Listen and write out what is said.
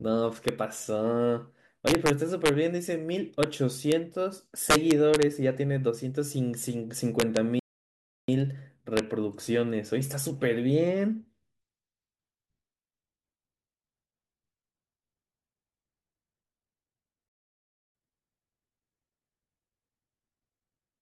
No, pues, ¿qué pasó? Oye, pero está súper bien, dice 1800 seguidores y ya tiene doscientos cincuenta mil reproducciones. Oye, está súper bien.